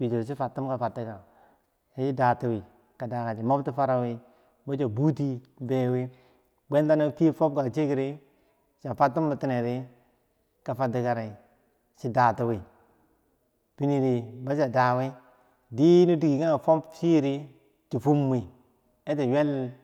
fiyeh cho chi fertim ka fertika yachi da tiwi ka daga chi bmab ti farowi, bo chi buti ber wi bwentano fiyeh fob ka chikeri, chiyah fartum bitine ri ka far ki yari, chi dati wi finiri bochiyah dawi di no dike kageh fwab chiyeh ri, chi fumwi, yah chi ywel